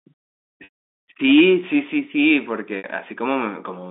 Sí, sí, sí, sí, porque así como, me- como me